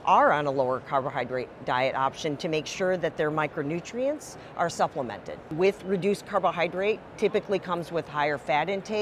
are on a lower carbohydrate diet option to make sure that their micronutrients are supplemented. With reduced carbohydrate typically comes with higher fat intake